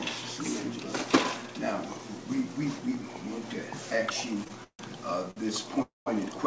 to see Angela. Now, we, we, we want to ask you uh, this pointed